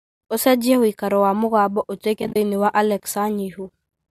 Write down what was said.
ũcenjie ũikaro wa mũgambo ũtuĩke thĩinĩ wa alexa nyihu